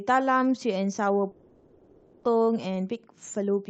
Talam sweet and Sour Sotong and Pig Fallopian